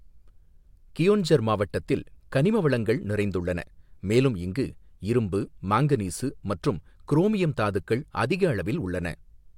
கியோன்ஜர் மாவட்டத்தில் கனிம வளங்கள் நிறைந்துள்ளன, மேலும் இங்கு இரும்பு, மாங்கனீசு மற்றும் குரோமியம் தாதுக்கள் அதிக அளவில் உள்ளன.